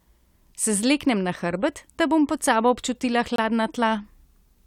Se zleknem na hrbet, da bom pod sabo občutila hladna tla?